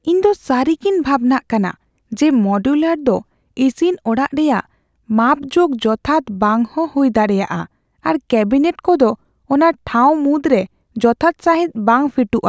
ᱤᱧᱫᱚ ᱥᱟᱹᱨᱤᱜᱮᱧ ᱵᱷᱟᱵᱽᱱᱟᱜ ᱠᱟᱱᱟ ᱡᱮ ᱢᱚᱰᱩᱞᱟᱨ ᱫᱚ ᱤᱥᱤᱱ ᱚᱲᱟᱜ ᱨᱮᱭᱟᱜ ᱢᱟᱯᱡᱳᱜ ᱡᱚᱛᱷᱟᱛ ᱵᱟᱝᱦᱚᱸ ᱦᱩᱭ ᱫᱟᱲᱮᱭᱟᱜᱼᱟ ᱟᱨ ᱠᱮᱹᱵᱤᱱᱮᱴ ᱠᱚᱫᱚ ᱚᱱᱟ ᱴᱷᱟᱶ ᱢᱩᱫᱽᱨᱮ ᱡᱚᱛᱷᱟᱛ ᱥᱟᱹᱦᱤᱡ ᱵᱟᱝ ᱯᱷᱤᱴᱚᱜᱼᱟ